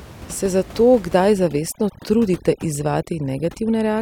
Se zato kdaj zavestno trudite izzvati negativne